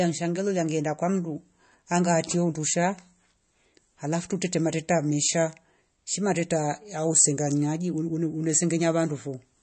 mshangele wangeenda kwa mndu anga tiu undusha halafu tute temarate misha shima reta au singe nyaji ulu- ule- ulesengenya vandu fo